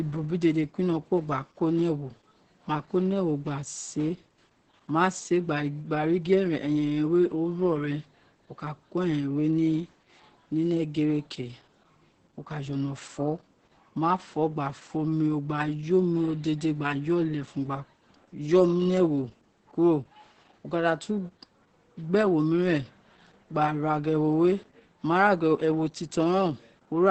ibu bi dede kuri ino kuro gba ko ni ewo a ma ko ni ewo gba se ama se gba ri gin eyen wē oro ren aka ko eyen we ni ino egere ke wo ka jolo fōō wo ma fo gba fo omi ro gba yo mi ro dede gbe yōō lefun gba yōō ni ewo kuro o kada ta gbe ewe miren gba fa gha aa ree wo ma ra gha ewo we eren titue re̱n